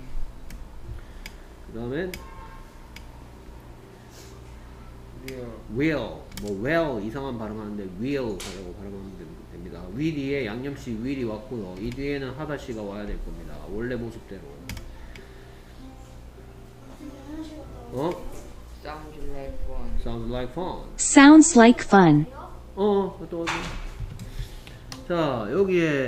그 다음에 will 뭐 well 이상한 발음하는데 will 라고 발음하면 됩니다. 위 뒤에 양념씨 will이 왔고요. 이 뒤에는 하다씨가 와야 될 겁니다. 원래 모습대로. 어? Sounds like fun. Sounds like fun. Sounds like fun. 어, 또 어디? 자 여기에